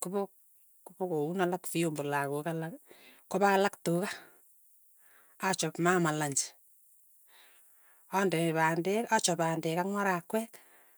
kopo kopokoun alak fyombo lakok alak, kopa alak tuka, achap mama lanchi, ande pandek achap pandek ak marakwek,